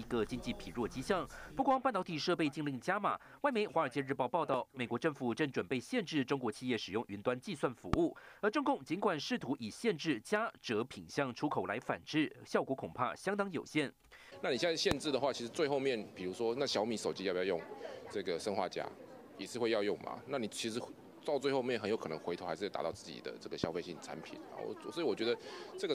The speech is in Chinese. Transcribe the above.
个经济疲弱迹象。不光半导体设备禁令加码，外媒《华尔街日报》报道，美国政府正准备限制中国企业使用云端计算服务。而中共尽管试图以限制、加折品项出口来反制，效果恐怕相当有限。那你现在限制的话，其实最后面，比如说那小米手机要不要用这个生化镓？也是会要用嘛？那你其实。到最后面很有可能回头还是达到自己的这个消费性产品，啊。我所以我觉得这个